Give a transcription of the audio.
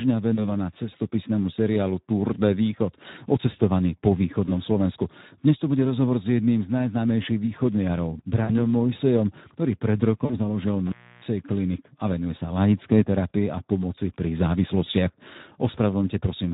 venovaná cestopisnému seriálu Tour de Východ o cestovaní po východnom Slovensku. Dnes to bude rozhovor s jedným z najznámejších východniarov, Braňom Mojsejom, ktorý pred rokom založil Mojsej klinik a venuje sa laickej terapii a pomoci pri závislostiach. Ospravedlňte prosím